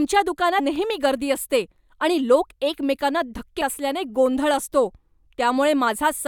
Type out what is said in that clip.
तुमच्या दुकानात नेहमी गर्दी असते आणि लोक एकमेकांना धक्के असल्याने गोंधळ असतो, त्यामुळे माझा